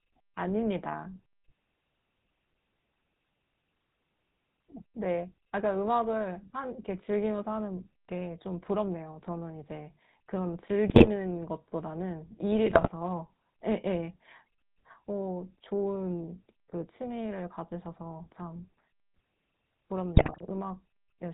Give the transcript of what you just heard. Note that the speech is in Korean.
아닙니다. 네. 아까 음악을 한, 이렇게 즐기면서 하는 게 좀 부럽네요. 저는 이제 그런 즐기는 것보다는 일이라서, 예, 예. 어, 좋은 그 취미를 가지셔서 참 부럽네요. 음악